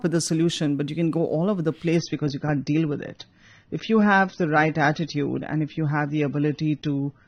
with a solution, but you can go all over the place because you can't deal with it. If you have the right attitude and if you have the ability to